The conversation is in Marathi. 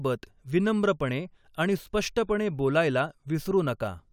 विनम्रपणे आणि स्पष्टपणे बोलायला विसरू नका.